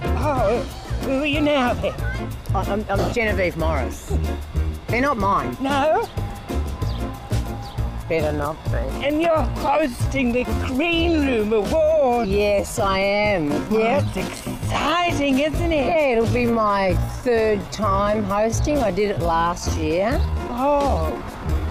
Oh, who are you now then? I'm, I'm Genevieve Morris. They're not mine. No? better not be. And you're hosting the Green Room Award. Yes, I am. Yeah, it's exciting, isn't it? Yeah, it'll be my third time hosting. I did it last year. Oh,